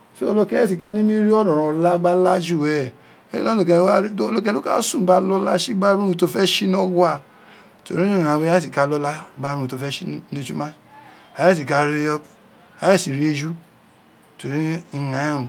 so olokeren ee si ka mi ni ri orouron oba gba la juwere olokeren do ka so gna lola tsi gba ri urui ti ofe tsi ni ogua teri urua ghan we aghan ee si ka lola gba ri urun ti ofe tsi ni ejuma aghan ee si ka ri o aghan ee si ri eju tori urun ghan ren urun